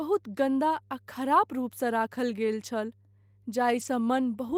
बहुत गन्दा आ खराब रूपसँ राखल गेल छल जाहिसँ मन बहुत